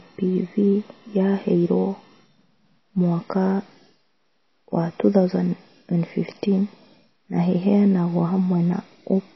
IPV yarehirwo mwaka wa 2015 na iheanagwo hamwe na